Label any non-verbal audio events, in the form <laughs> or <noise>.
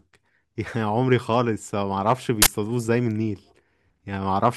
<laughs> يعني عمري خالص ما اعرفش بيصطادوه ازاي من النيل يعني ما اعرفش